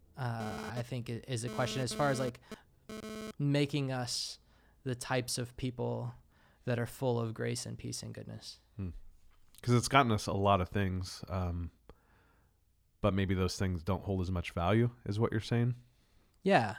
Uh, I think is the question as far as like making us the types of people that are full of grace and peace and goodness. Because hmm. it's gotten us a lot of things, um, but maybe those things don't hold as much value, is what you're saying. Yeah,